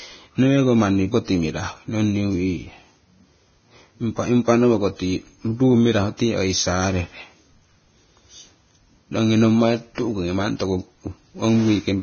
Enekeko manni poti mirahu ong niu year impa nowoko tii ruu mirahu tii oii sarere ongi nommai tu'kingii manni